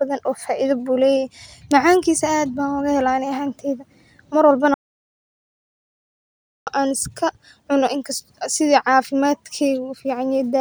badan ayu faido uleyehe mar walbo cafimad ayau ufican yehe